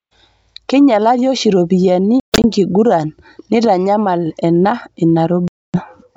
Keinyalari oshi ropiyiani enkiguran neitanyamal ena ina rubata